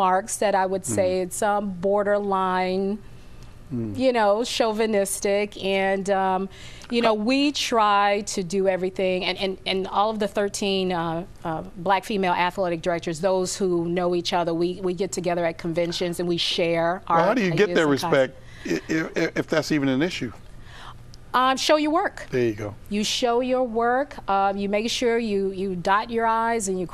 remarks that I would mm. say it's um, borderline Mm. you know, chauvinistic. And, um, you know, we try to do everything. And, and, and all of the 13 uh, uh, black female athletic directors, those who know each other, we, we get together at conventions and we share well, How do you get their respect if, if that's even an issue? Um, show your work. There you go. You show your work. Um, you make sure you, you dot your I's and you